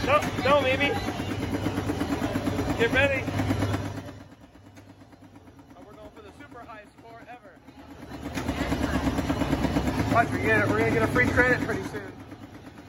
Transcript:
No, no, Mimi. Get ready. Oh, we're going for the super high score ever. Watch, we're going we're gonna get a free credit pretty soon.